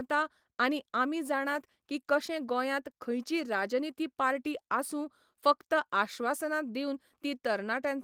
जनता आनी आमी जाणात की कशें गोंयांत खंयची राजनिती पार्टी आसूं फक्त आश्वासनां दिवन ती तरण्याट्यांचो